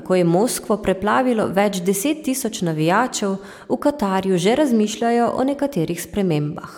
kako je Moskvo preplavilo več deset tisoč navijačev, v Katarju že razmišljajo o nekaterih spremembah.